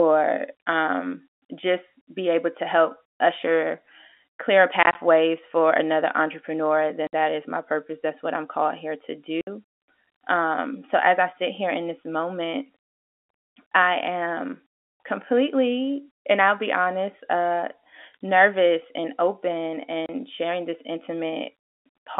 or um, just be able to help usher clearer pathways for another entrepreneur, then that is my purpose. That's what I'm called here to do. Um, so as I sit here in this moment, I am completely, and I'll be honest, uh, nervous and open and sharing this intimate